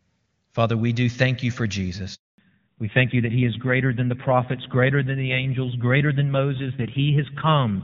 Father, we do thank you for Jesus. We thank you that he is greater than the prophets, greater than the angels, greater than Moses, that he has come